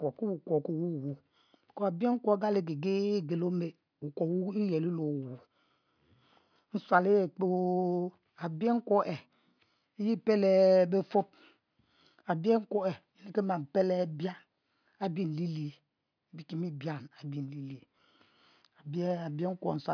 wukuo lo abioukuo agali luom luom le ome wukuo wu guo wuh wuh nsua e kpoo le abieukuo e, epelo bufob abienkuo yi ni ki ma pel le bian abi nlie lie bie abienku e nsule